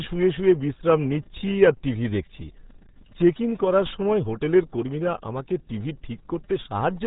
শুয়ে বিশ্রাম নিচ্ছি আর টিভি দেখছি। চেক ইন করার সময় হোটেলের কর্মীরা আমাকে টিভি ঠিক করতে সাহায্য